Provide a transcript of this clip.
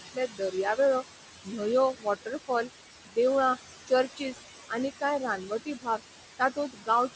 दर्यावेळो न्हंयो वॉटरफॉल देवळां चर्चीस आनी कांय रानवटी भाग तातूंत गांवच्यो